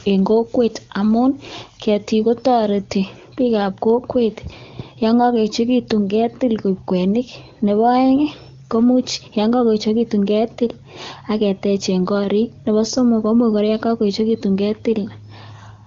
en kokwet amun keetik kotoretii bik ab kokwet yon kokoyechekitun ketil koik kwenik. Nebo oeng yon kokoyechekitun ketil agetegen gorik, Nebo somok koimuch kora yon kakoyechekitun ketil